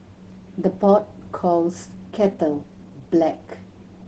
the pot calls kettle black